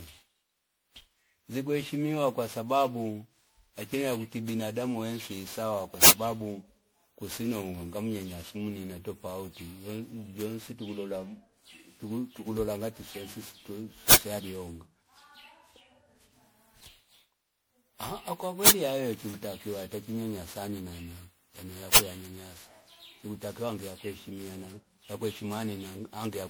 ziku eshimiwa kwasababu achino ya kuti binadamu wensi isawa kwasababu kusi uno angamnyanyasa munina tofauti, we- wensi tukulola ngati sweswe yaliyonga, ah ah kwakweli yayo chikuta kiwa yatanyanyasa anina chikutakiwa enge yakweshimiana na anina enge